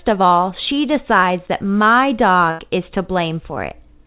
of all, she decides that my dog is to blame for it.